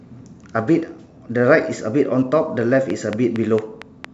a bit the right is a bit on top the left is a bit below